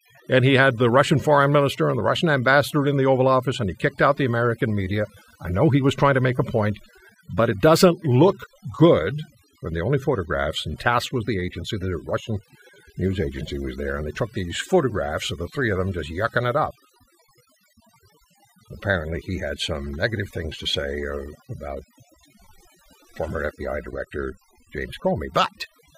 and he had the Russian foreign minister and the Russian ambassador in the Oval Office, and he kicked out the American media. I know he was trying to make a point, but it doesn't look good when the only photographs, and TASS was the agency, the Russian news agency was there, and they took these photographs of the three of them just yucking it up apparently, he had some negative things to say uh, about former FBI Director James Comey. But